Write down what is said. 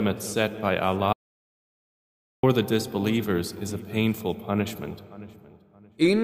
limits set by Allah. for the disbelievers is a painful punishment.